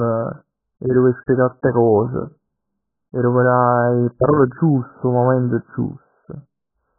'e dovè spiega tutt cose. 'E truvà 'e parol giuste, 'o mument giusto.